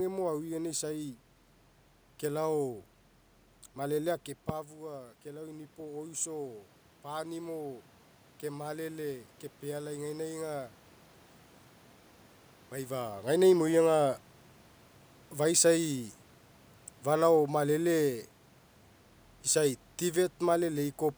agemo aui gaina isai kelao malele akepafua kepealai gaina aga maifa gaina imoi aga faisai falao malele isai tuet malelei